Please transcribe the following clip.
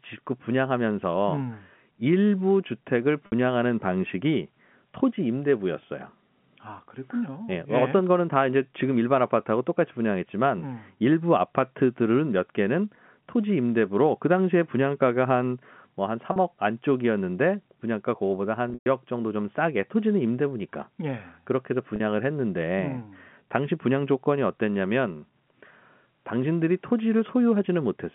짓고 분양하면서 음. 일부 주택을 분양하는 방식이 토지 임대부였어요. 아, 그랬군요. 예. 예. 어떤 거는 다 이제 지금 일반 아파트하고 똑같이 분양했지만 음. 일부 아파트들은 몇 개는 토지 임대부로 그 당시에 분양가가 한 뭐한 3억 안쪽이었는데 분양가 그거보다 한 1억 정도 좀 싸게 토지는 임대부니까 예. 그렇게 해서 분양을 했는데 음. 당시 분양 조건이 어땠냐면 당신들이 토지를 소유하지는